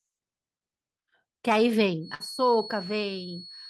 Que aí vem Ahsoka, vem